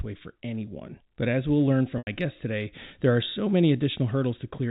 for anyone. But as we'll learn from my guest today, there are so many additional hurdles to clear